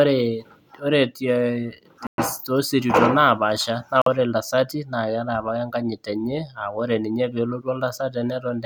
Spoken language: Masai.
ore toosirito napaasha naa ore iltasati naa keetai apake enkanyit enye aa re ninye peelotu oltasat tenetonita